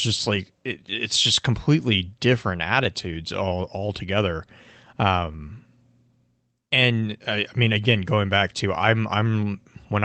just like it, it's just completely different attitudes all all together um and I, uh, I mean again going back to I'm I'm when